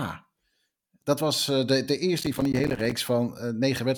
Spa. Dat was de, de eerste van die hele reeks van negen